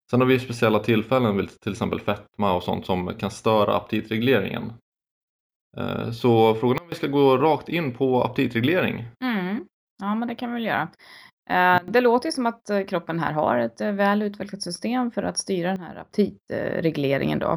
Sen har vi speciella tillfällen, till exempel fetma och sånt som kan störa aptitregleringen. Eh, så frågan är om vi ska gå rakt in på aptitreglering. Mm. Ja, men det kan vi väl göra. Eh, mm. Det låter som att eh, kroppen här har ett väl utvecklat system för att styra den här aptitregleringen då.